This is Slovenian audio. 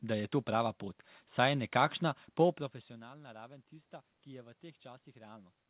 da je to prava pot, saj je nekakšna polprofesionalna raven tista, ki je v teh časih realnost.